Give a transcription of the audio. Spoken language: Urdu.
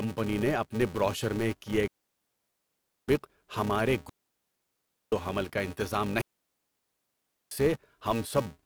کمپنی نے اپنے بروشر میں کیے مطابق ہمارے و حمل کا انتظام نہیں سے ہم سب